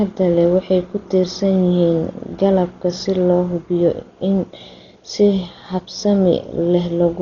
leh waxay ku tiirsan yihiin qalabka si loo hubiyo in si habsami leh loogu